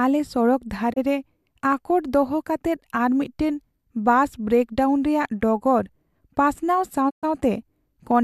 ᱟᱞᱮ ᱥᱚᱲᱚᱠ ᱫᱷᱟᱨᱮ ᱨᱮ ᱟᱠᱚᱴ ᱫᱚᱦᱚ ᱠᱟᱛᱮᱫ ᱟᱨ ᱢᱤᱫᱴᱟᱝ ᱵᱟᱥ ᱵᱨᱮᱠᱰᱟᱣᱩᱱ ᱨᱮᱭᱟᱜ ᱰᱚᱜᱚᱨ ᱯᱟᱥᱱᱟᱣ ᱥᱟᱶ ᱥᱟᱶᱛᱮ